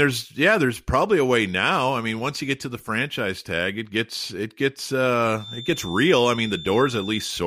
there's yeah, there's probably a way now. I mean, once you get to the franchise tag, it gets it gets uh it gets real. I mean, the doors at least sort